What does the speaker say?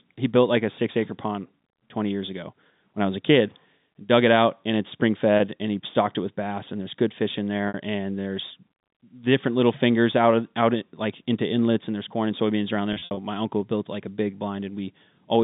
He built like a six acre pond 20 years ago when I was a kid. Dug it out and it's spring fed and he stocked it with bass and there's good fish in there and there's different little fingers out of, out in, like into inlets and there's corn and soybeans around there. So my uncle built like a big blind and we always